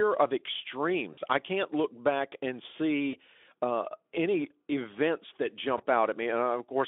of extremes. I can't look back and see uh, any events that jump out at me. And uh, of course,